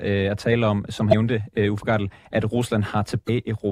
øh, at tale om, som han nævnte, øh, Uffe Gardel, at Rusland har tilbage